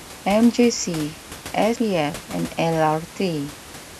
M J C S P F and L R T